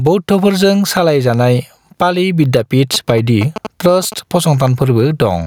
बौद्ध'फोरजों सालाय जानाय पाली विद्यापीठ बायदि ट्रस्ट फसंथानफोरबो दङ।